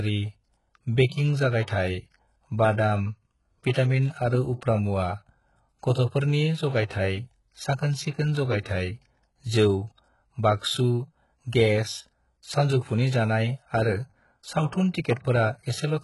baking जगायथाय, बादाम, vitamin आरो उप्रा मुवा, गथ'फोरनि जगायथाय, साखोन-सिखोन जगायथाय, जौ, बाक्सु, गेस, सानजौफुनि जानाय आरो सावथुन टिकेटफोरा एसेल'थार